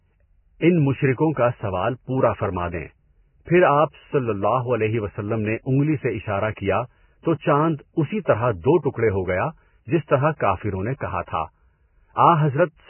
ان مشرکوں کا سوال پورا فرما دیں۔ پھر آپ صلی اللہ علیہ وسلم نے انگلی سے اشارہ کیا تو چاند اسی طرح دو ٹکڑے ہو گیا جس طرح کافروں نے کہا تھا۔ آنحضرت